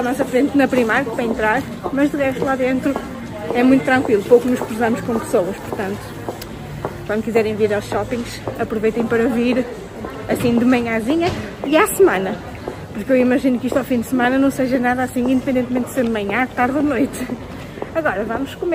nossa frente na primária para entrar, mas de resto lá dentro é muito tranquilo, pouco nos cruzamos com pessoas, portanto, quando quiserem vir aos shoppings, aproveitem para vir assim de manhãzinha e à semana. Porque eu imagino que isto ao fim de semana não seja nada assim, independentemente de ser de manhã, tarde ou noite. Agora vamos comer.